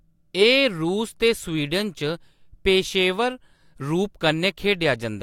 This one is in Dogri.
एह्‌‌ रूस ते स्वीडन च पेशेवर रूप कन्नै खेढेआ जंदा